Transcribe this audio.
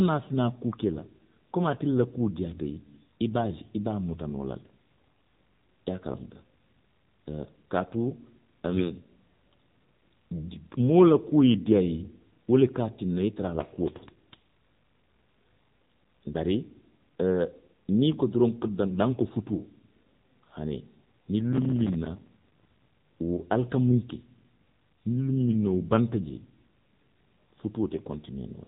a si naa kuu ke i la, komi ate la kuo diiyaata i ye, i be se, i be a la kuo muta noo la, i ye a kalamuta. O, kaatu, huŋ, moo la kuo ye diiyaa i ye, wo le ka tinna i ye tara a la kuo to. Bari, oo, niŋ doroŋ ko, danko futuo, hani. Niŋ luŋ miŋ na, wo, ali ka muŋ ke, niŋ luŋ miŋ na wo banta jee, futuo te kontiniyee noo